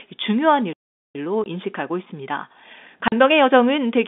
중요한 일로 인식하고 있습니다. 간병의 여정은